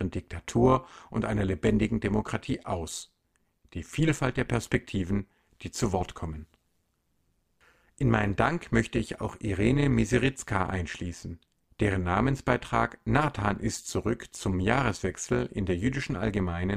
Diktatur und einer lebendigen Demokratie aus. Die Vielfalt der Perspektiven, die zu Wort kommen. In meinen Dank möchte ich auch Irene Miseritzka einschließen, deren Namensbeitrag Nathan ist zurück zum Jahreswechsel in der jüdischen Allgemeinen